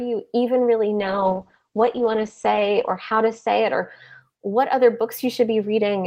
you even really know what you want to say or how to say it or what other books you should be reading